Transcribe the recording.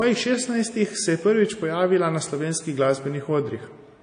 svojih šestnajstih se je prvič pojavila na slovenskih glasbenih odrih.